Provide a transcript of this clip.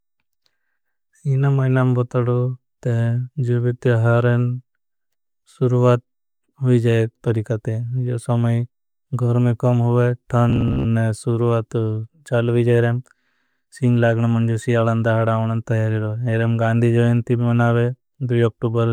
इन माइने में बतड़ू ते जो वित्यहारन शुरुवात हुई जाए एक तरीका थे। समय गरमे कम हुए धन शुरुवात चालवी जाए रहे हैं लागन मन्जुसी। अलन दाड आउनन तयारी रहे है जोयन तीब मनावे दुई अक्टूबर।